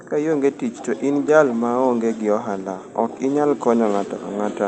"Ka ionge tich to in jal ma onge gi ohala, ok inyal konyo ng'ato ang'ata.